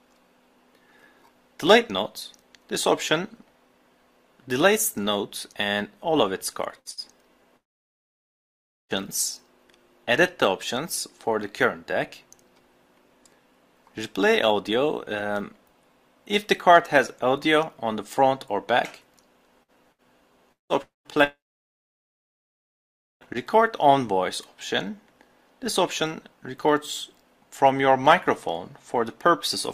Delete notes. This option delays the notes and all of its cards. Options edit the options for the current deck, replay audio um, if the card has audio on the front or back, this option play Record own voice option. This option records from your microphone for the purposes of